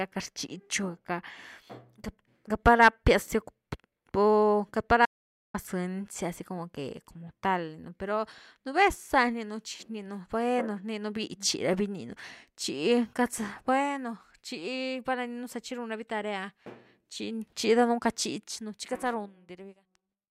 lacza rchichu lacza, queity pa rapias dicu, queity pa pacënciasi com que como tal rninu, pero nú vez za ninu chii rninu bueno rninu bichy ra’vi rninu chi queity za, nueno chi valna gininu za chi run ra’vi tare’a. chi-chi danunu cachich nú, chi queity sa run di ra’vi gan.